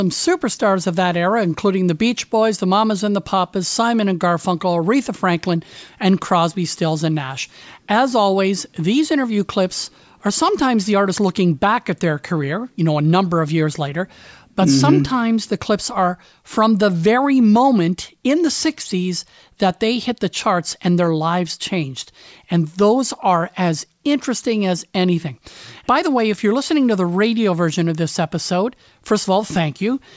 superstars of that era, including the Beach Boys, the Mamas and the Papas, Simon and Garfunkel, Aretha Franklin, and Crosby, Stills, and Nash. As always, these interview clips are sometimes the artist looking back at their career, you know, a number of years later, but mm-hmm. sometimes the clips are from the very moment in the 60s that they hit the charts and their lives changed. And those are as interesting as anything. By the way, if you're listening to the radio version of this episode, first of all, thank you.